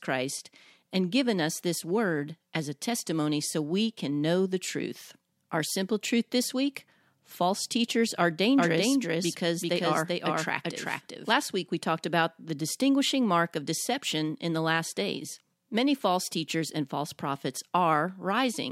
Christ, and given us this word as a testimony so we can know the truth. Our simple truth this week false teachers are dangerous because they are attractive. Last week, we talked about the distinguishing mark of deception in the last days. Many false teachers and false prophets are rising,